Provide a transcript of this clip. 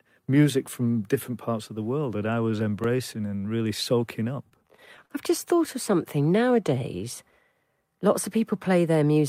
music from different parts of the world that I was embracing and really soaking up. I've just thought of something. Nowadays, lots of people play their